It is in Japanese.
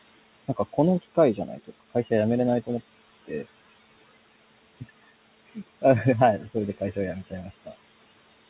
なんかこの機会じゃないと会社辞めれないと思って、はい、それで会社を辞めちゃいました。